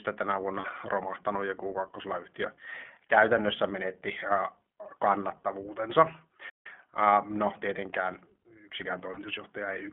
tänä vuonna romahtanut ja Q2 yhtiö käytännössä menetti kannattavuutensa. No tietenkään yksikään toimitusjohtaja ei